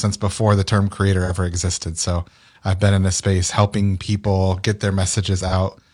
since before the term creator ever existed. So I've been in a space helping people get their messages out